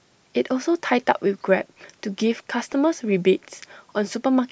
IT also tied up with grab to give customers rebates on supermarket